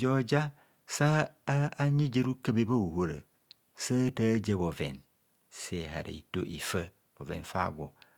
jo ja sa yi je rukabhe bhahora bhahora satar je bhoven, se hara hito efa fa gwo